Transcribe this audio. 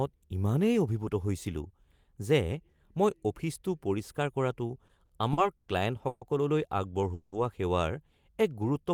কামত ইমানেই অভিভূত হৈছিলো যে মই অফিচটো পৰিষ্কাৰ কৰাতোঁ আমাৰ ক্লায়েণ্টসকললৈ আগবঢ়োৱা সেৱাৰ এক